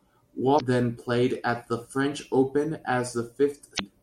then played at the French Open as the fifth